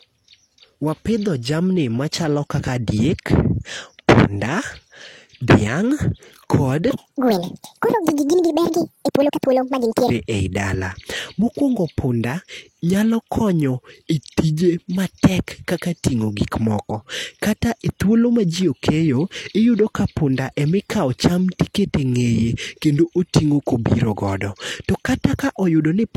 Wapidho jamni machalo kaka diek, punda, dhiang' kod gwen. Koro gigi gin gi bergi e thuolo ka thuolo ma gin ntiere ei dala. Mokwongó punda, nyalo konyo e tije matek kaka tingó gik moko. Kata e thuolo ma ji okeyo, iyudo ka punda ema ikawo cham ikete ngéye, kendo otingó ka obirogodo. To kata ka oyudo ni